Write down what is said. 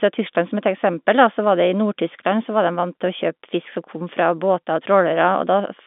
ta Tyskland som et eksempel, da, så var det i Nord-Tyskland så var dem vant til å kjøpe fisk som kom fra båter og trålere, og da f